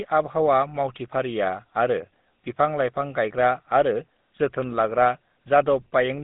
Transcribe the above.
आवहावा मावथिफारिया आरो बिफां-लाइफां गायग्रा आरो जोथोन लाग्रा जादव पायेंनि